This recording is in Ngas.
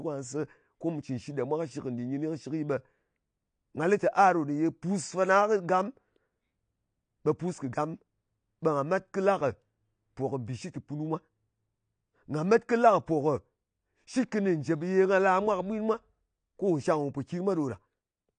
ko nga se, ko mu cɨn shit ɗa mwa kɨshɨk nɗin kɨni kɨshɨki, ɓe nga lɨ tè a ɗò ye pus fana kɨ gam, ɓe pus kɨ gàm, ɓe ngà met kɨ lɑ kɨ pò kɨ mbìshit kɨ punu mwajɨ. Nga met kɨ la kɨ pò kɨ shit kɨnɨ njèp ye nga la mwa ka bwin mwa, kɨ nshang kò mpòkin mwa ɗo ɗa.